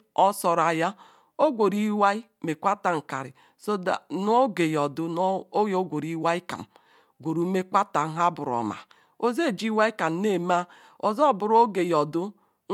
osoro-ayah ogweru iwai mekwara nkah na oge ngodu oye gweru iwai kam gweru mekwa ta nheboroma maji iwai kam neh emeh ozeh buru oge yorou